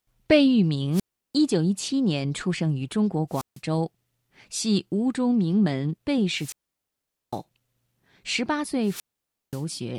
贝聿铭，一九一七年出生于中国州，系吴中名门贝氏十八岁学